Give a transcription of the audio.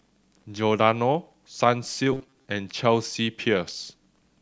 Giordano Sunsilk and Chelsea Peers